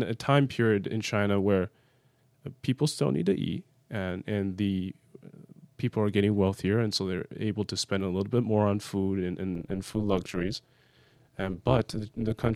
a time period in China where uh, people still need to eat, and and the uh, people are getting wealthier, and so they're able to spend a little bit more on food and and, and food luxuries. and but the country